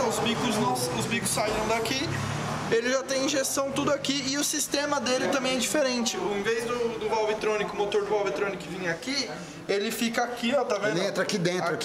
os bicos, os bicos saíram daqui. Ele já tem injeção tudo aqui e o sistema dele também é diferente. Em vez do, do Valvetronic, o motor do Valvetronic vir aqui, ele fica aqui, ó, tá vendo? Ele entra aqui dentro, aqui,